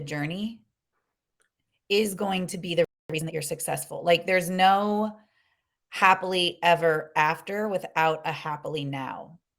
journey is going to be the reason that you're successful. Like there's no happily ever after without a happily now.